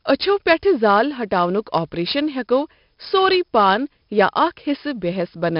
اچھو پیٹھہٕ زال ہٹاونک آپریشن ہٮ۪كو سورے پان یا اكھ حِصہٕ بےٚ حیس